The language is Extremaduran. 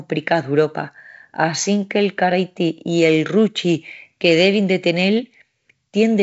compricás d'Uropa. Assinque'l caraiti i el ruchi que devin de tenel tien de